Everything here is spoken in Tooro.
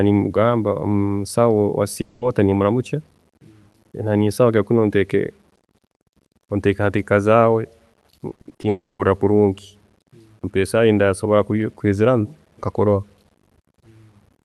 nimugamba musaho wasiiba ota nimuramukya, naaba ninsaba kiro kinu onteeke hanteekateeka zaawe tinkwehuurra kurungi, mpa esaaha eyindaasobola kwizilamu nkakurola.